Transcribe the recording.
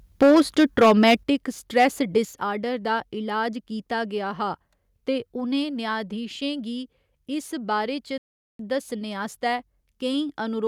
post traumatic stress disorder दा ईलाज कीता गेआ हा ते उ'नें न्यायधीशें गी इस बारे च दस्सने आस्तै केईं